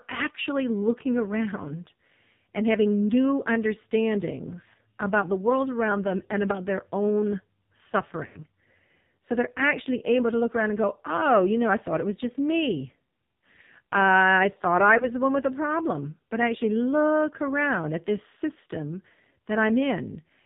actually looking around and having new understandings about the world around them and about their own suffering. So they're actually able to look around and go, oh, you know, I thought it was just me. I thought I was the one with a problem, but I actually look around at this system that I'm in.